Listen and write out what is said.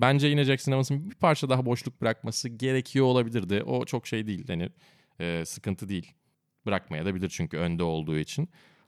bence yine Jackson Evans'ın bir parça daha boşluk bırakması gerekiyor olabilirdi. O çok şey değil denir. Hani, e, sıkıntı değil. Bırakmaya da bilir çünkü önde olduğu için.